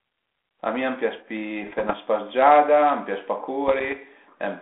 A mi a m'pias pi fe 'na spasgiada, a m'pias pa curi e a